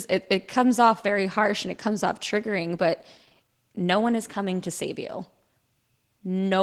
it, it comes off very harsh and it comes off triggering, but no one is coming to save you. No